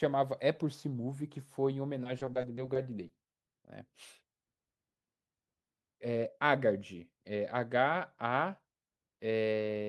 chamava É Por Si Move, que foi em homenagem ao Galileu Galilei, né? É Haggard, é H-A